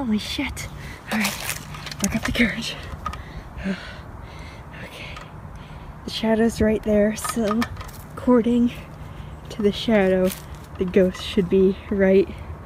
Holy shit. Alright, work up the courage. The shadow's right there, so according to the shadow, the ghost should be right